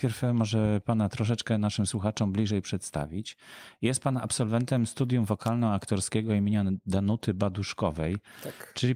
najpierw e, może pana troszeczkę naszym słuchaczom bliżej przedstawić. Jest pan absolwentem studium wokalno-aktorskiego imienia Danuty Baduszkowej, tak. czyli